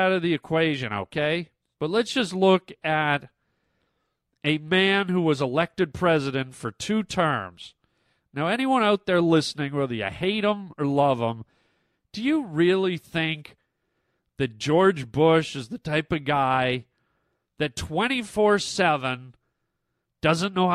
out of the equation, okay? But let's just look at a man who was elected president for two terms. Now, anyone out there listening, whether you hate him or love him, do you really think that George Bush is the type of guy that 24 7 doesn't know